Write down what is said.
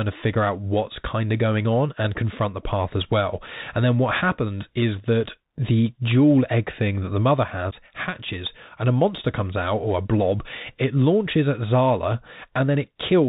of figure out what's kind of going on and confront the path as well. And then what happens is that the jewel egg thing that the mother has hatches and a monster comes out or a blob. It launches at Zallah and then it kills